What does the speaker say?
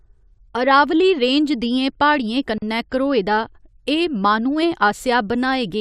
Aravalli range दियें प्हाड़ियें कन्नै घरोए दा एह्‌‌ माह्‌नुएं आसेआ बनाए